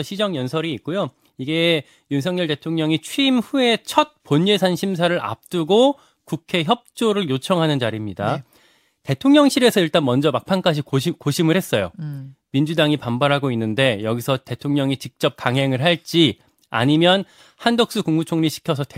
시정 연설이 있고요. 이게 윤석열 대통령이 취임 후에 첫 본예산 심사를 앞두고 국회 협조를 요청하는 자리입니다. 네. 대통령실에서 일단 먼저 막판까지 고심, 고심을 했어요. 음. 민주당이 반발하고 있는데 여기서 대통령이 직접 강행을 할지 아니면 한덕수 국무총리 시켜서